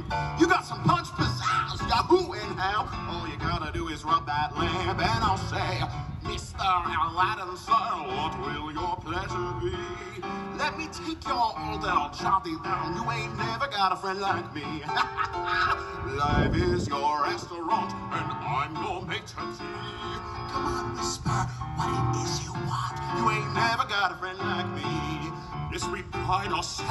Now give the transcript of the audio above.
is rub that lamp and I'll say, Mr. Aladdin, sir, what will your pleasure be? Let me take your old old jolly down. You ain't never got a friend like me. Life is your restaurant and I'm your maitre Come on, whisper what it is you want. You ain't never got a friend like me. Yes, we pride ourselves